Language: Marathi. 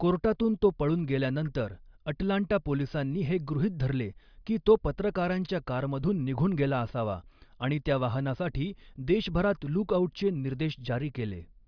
कोर्टातून तो पळून गेल्यानंतर अटलांटा पोलिसांनी हे गृहीत धरले की तो पत्रकारांच्या कारमधून निघून गेला असावा आणि त्या वाहनासाठी देशभरात लूक आउटचे निर्देश जारी केले.